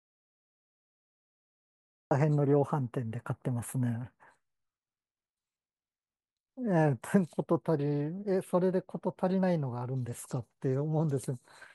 ら辺の量販店で買ってますね。ええ、てこと足り、え、それでこと足りないのがあるんですかって思うんですよ。